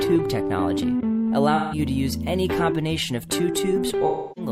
tube technology, allowing you to use any combination of two tubes or